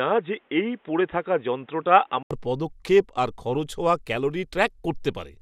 না যে এই পড়ে থাকা যন্ত্রটা আমার পদক্ষেপ আর খরচ হওয়া ক্যালোরি ট্র্যাক করতে পারে।